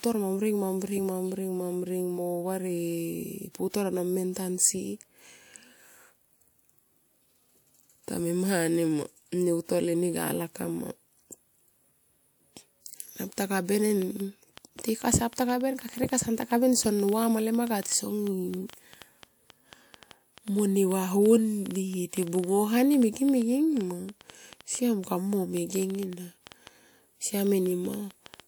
utor mambring, mambring, mambring mo var e putor ano mmen tansi. Ta memha nima neutol eni ga lakap ma. Na putakaben eni. Kasa putakaben kakere sa putakaben eni tisonuva mele maka tison nging. Mo ne vaho ni, ne bungo han me geng me geng ma. Siam kamui mo megeng eni. Siam enima.